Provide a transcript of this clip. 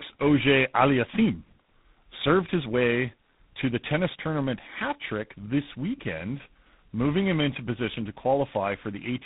Auger Aliassime served his way to the tennis tournament hat trick this weekend, moving him into position to qualify for the